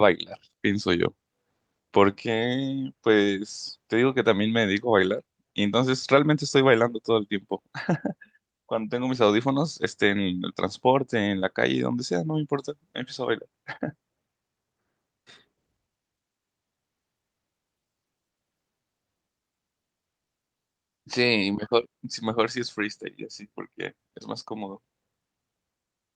bailar, pienso yo. porque pues te digo que también me dedico a bailar y entonces realmente estoy bailando todo el tiempo. Cuando tengo mis audífonos, este, en el transporte, en la calle, donde sea, no me importa, empiezo a bailar. Sí, y mejor, sí, mejor si es freestyle y así, porque es más cómodo.